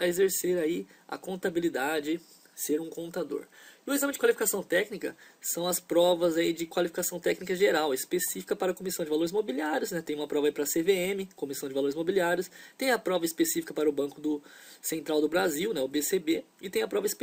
a exercer aí a contabilidade ser um contador. E o exame de qualificação técnica são as provas aí de qualificação técnica geral, específica para a Comissão de Valores Mobiliários, né? Tem uma prova aí para a CVM, Comissão de Valores Mobiliários, tem a prova específica para o Banco do Central do Brasil, né, o BCB, e tem a prova